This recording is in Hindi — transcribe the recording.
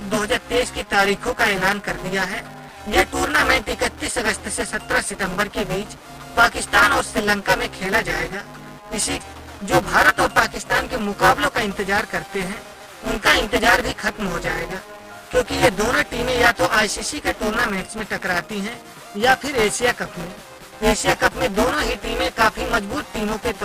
कप 2023 की तारीखों का ऐलान कर दिया है ये टूर्नामेंट इकतीस अगस्त से 17 सितंबर के बीच पाकिस्तान और श्रीलंका में खेला जाएगा इसी जो भारत और पाकिस्तान के मुकाबलों का इंतज़ार करते हैं उनका इंतज़ार भी खत्म हो जाएगा क्योंकि ये दोनों टीमें या तो आईसीसी के टूर्नामेंट्स में टकराती हैं या फिर एशिया कप में एशिया कप में दोनों ही टीमें काफ़ी मजबूत टीमों के